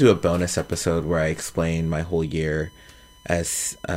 do a bonus episode where I explain my whole year as